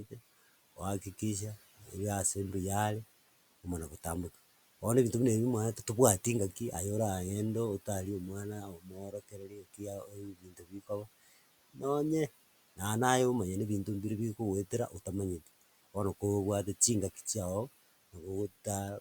oakikisha ebu ase mbuya are, omana gotamboka. Bono ebinto buna ebio omwaete tobwati ngaki aye oragende otarie omwana omoorokererie ng'aki ya ebinto bikoba nonye, naaa naye omonyene, ebinto mbiri bikogoetera otamanyeti bono kobwate chingaki chiago nabo ogotara